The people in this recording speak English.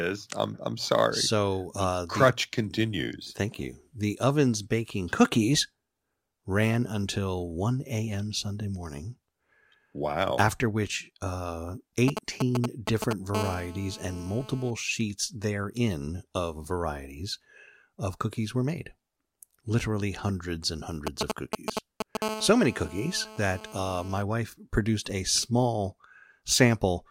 is. I'm I'm sorry. So uh, crutch the, continues. Thank you. The oven's baking cookies ran until 1 a.m. Sunday morning. Wow. After which, uh, 18 different varieties and multiple sheets therein of varieties of cookies were made. Literally hundreds and hundreds of cookies. So many cookies that uh, my wife produced a small sample